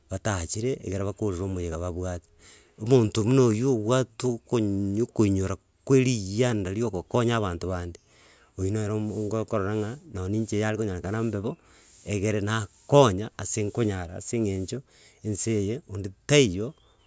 bataachere egere bakorere omoiyega babwate. Omonto muna oywo obwata okonyu koinyora koeriyanda ria ogokonya abanto bande, oywo nere omo ngokora ng'a nonye inche yarekonyarena imbe bo, egere nakonya ase nkonyara ase eng'encho ense eye onde taiyo